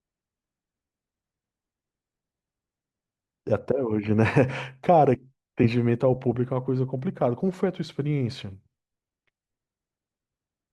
E Até hoje, né? Cara, atendimento ao público é uma coisa complicada. Como foi a tua experiência?